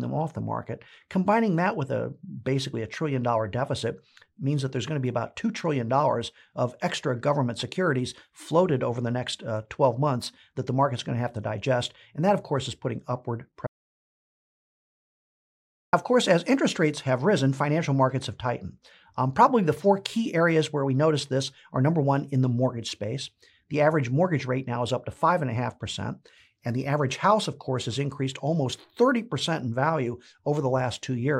them off the market. Combining that with a basically a trillion dollar deficit means that there's going to be about 2 trillion dollars of extra government securities floated over the next uh, 12 months that the market's going to have to digest, and that of course is putting upward of course, as interest rates have risen, financial markets have tightened. Um, probably the four key areas where we notice this are number one, in the mortgage space. The average mortgage rate now is up to 5.5%. And the average house, of course, has increased almost 30% in value over the last two years.